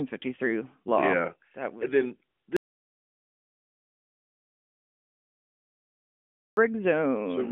1953 law. Yeah. That was- and then this Rigzone. So